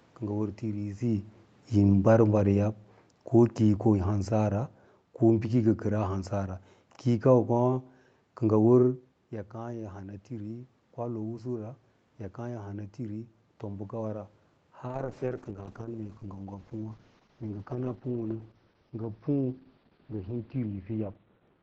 kɚ hoo tirlisi yin mbar-mbar yab ko kiiko hansara, ko bb kakɚra yi hamsara, kii kawa kuma kɚ ngɚ wɚ yi kàà yà hana tiri kwaloo’ usura, yi kàà yi hana tiri tom bɚkawara har far kɚr ngaa kan mee ko ngɚ pûû wà, mee ngɚ kanaa pûûwa mee ngɚ pûû nɚ, ngɚ pûû ngɚ hii tirlisi yab,